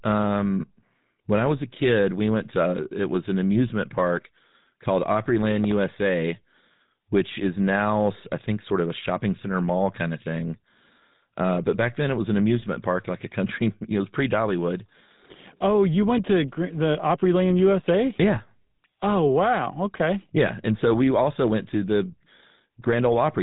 um, when I was a kid. We went to it was an amusement park called Opryland USA, which is now I think sort of a shopping center mall kind of thing. Uh, but back then it was an amusement park, like a country. It was pre Dollywood. Oh, you went to the Opryland USA? Yeah. Oh wow. Okay. Yeah, and so we also went to the Grand Ole Opry